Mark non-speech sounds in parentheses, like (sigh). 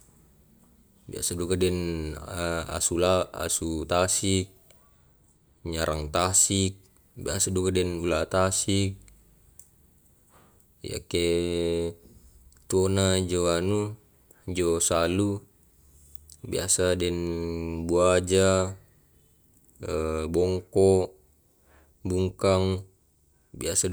biasa duka deng asu la asu tasik, nyarang tasik, biasa duka deng ula’ tasik yake tuona jo anu jo salu biasa deng buaja, (hesitation) bongko, bungkang, biasa